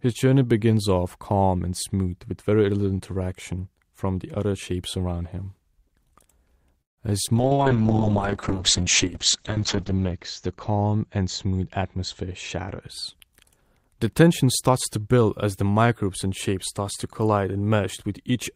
His journey begins off calm and smooth with very little interaction from the other shapes around him. As more and more microbes and shapes enter the mix, the calm and smooth atmosphere shatters. The tension starts to build as the microbes and shapes starts to collide and merge with each